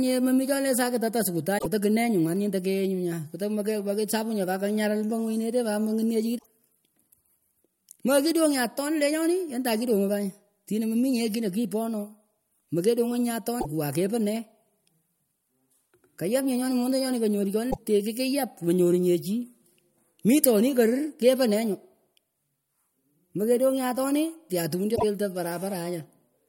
mahminyeh choleh sakit atah sikutalih ooh tekinyeh nyuh ngat nyih tekenyiah nyuh nyah mekeh mekeh sabu pat kahnnyaaril mpo nyuhnyineteh pat mangitnyeh kiteh mehkidongnyeh atonih lenyonih andah kidogo pat mayh tinch mehminyeh kiinah kipoh nooh mekehdongoh nyah atonih akepah neeh keyapnyeh nyonih mondah nyonih kenyoruh chonileh tuteh kinkiyap menyorunyeh chih mitonih keririh kepahneenyuh mahkedongnyeh atonih tyah tukun tekureltah paraparaah acharah.